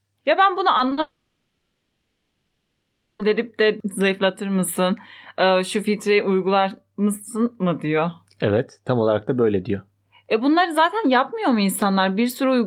Ya ben bunu anlamıyorum. gönderip de zayıflatır mısın? Ee, şu filtreyi uygular mısın mı diyor. Evet tam olarak da böyle diyor. E bunları zaten yapmıyor mu insanlar? Bir sürü